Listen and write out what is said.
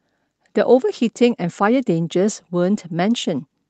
the overheating and fire dangers weren't mentioned